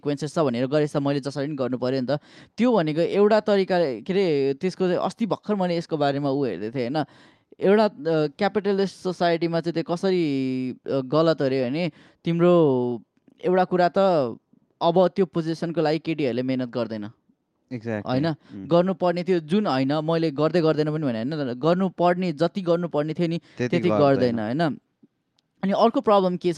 Consequences छ भनेर गरेछ मैले जसरी पनि गर्नु पऱ्यो नि त त्यो भनेको एउटा तरिका के अरे त्यसको चाहिँ अस्ति भर्खर मैले यसको बारेमा ऊ हेर्दै थिएँ होइन एउटा क्यापिटलिस्ट सोसाइटीमा चाहिँ त्यो कसरी गलत अरे भने तिम्रो एउटा कुरा त अब त्यो पोजिसनको लागि केटीहरूले मिहिनेत गर्दैन एक्ज्याक्ट होइन mm. गर्नुपर्ने थियो जुन होइन मैले गर्दै गर्दैन पनि भने होइन गर्नुपर्ने जति गर्नुपर्ने थियो नि त्यति गर्दैन होइन अनि अर्को प्रब्लम के